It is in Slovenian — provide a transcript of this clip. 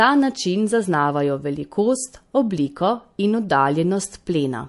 ta način zaznavajo velikost, obliko in oddaljenost plena.